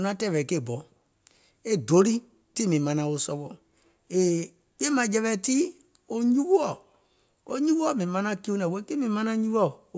naŋ tɛ̀ɛ̀wɛ̀ ke bɔ, e dò lii tiŋ mìŋ manaŋ wo sɔwɔɔ̀, e ɓìèmàŋjɛ̀wɛ̀ tii, wo nyuwuɔ, wo nyuwuɔ̀ mìŋ manaŋ kiiuŋ nɛ̀, wèè kiìŋ mìŋ manaŋ nyuwuɔ̀?